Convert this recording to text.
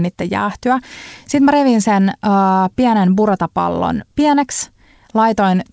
niiden jäähtyä. Sitten mä revin sen äh, pienen buratapallon pieneksi, laitoin